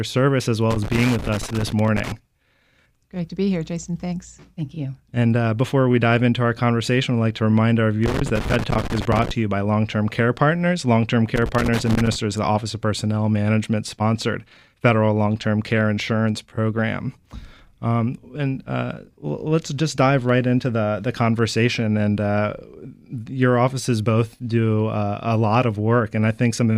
your service as well as being with us this morning. Great to be here, Jason. Thanks. Thank you. And uh, before we dive into our conversation, I'd like to remind our viewers that Fed Talk is brought to you by Long Term Care Partners. Long Term Care Partners administers the Office of Personnel Management sponsored federal long term care insurance program. Um, and uh, let's just dive right into the, the conversation. And uh, your offices both do uh, a lot of work. And I think something